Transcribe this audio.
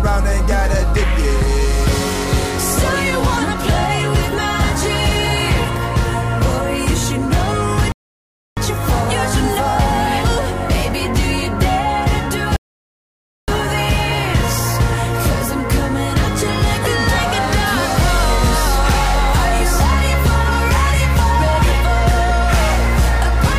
around and got